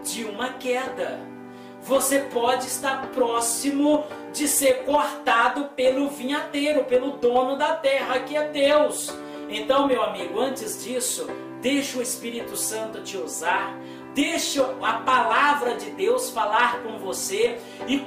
de uma queda. Você pode estar próximo de ser cortado pelo vinhateiro, pelo dono da terra, que é Deus. Então, meu amigo, antes disso, deixa o Espírito Santo te usar, Deixa a palavra de Deus falar com você e